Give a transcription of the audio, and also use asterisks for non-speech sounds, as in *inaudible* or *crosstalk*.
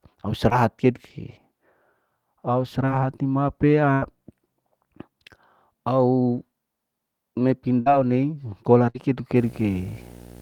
au strahat *unintelligible* au strahat me pea au mikindau ni skola mike tukerike